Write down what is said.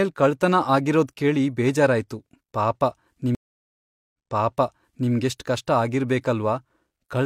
ಕಳ್ತನ ಆಗಿರೋದ್ಕೇಳಿ ಬೇಜಾರಾಯ್ತು, ಪಾಪ ನಿಮ್ಗೆಷ್ಟ್ ಕಷ್ಟ ಆಗಿರ್ಬೇಕಲ್ವಾ..